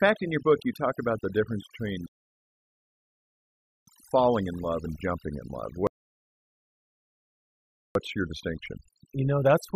fact, in your book, you talk about the difference between falling in love and jumping in love. What's your distinction? You know, that's